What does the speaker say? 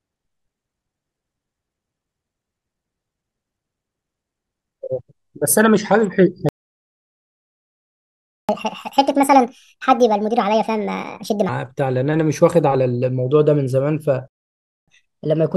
بس انا مش حابب ح- ح- ح- حته مثلا حد يبقى المدير عليا فاهم آه، اشد معاه بتاع لان انا مش واخد على الموضوع ده من زمان فلما يكون